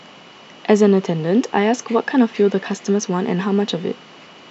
as an attendant I ask what kind of fuel the customers want and how much of it